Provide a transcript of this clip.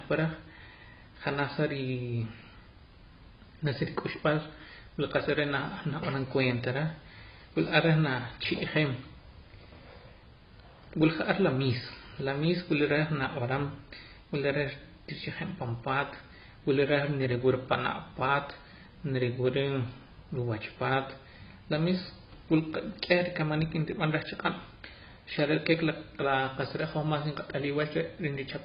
pa reh janaj sa rii naj si rik'uxb'aal ruu' qa'sa re' na nab'anam cuenta reh wul ar reh nacha'jeem wul ja'ar la miis la miis wula reh nab'aram wula reh tiricha'jeem pan paat wula reh niriwura panaa' paat niriwura ruwach paat la miis wul qa' k'eh rikamaniik nrib'an reh chaq'ab' xa re' keek la qa'sa re' hoj mas qat'alii wach re' nrichap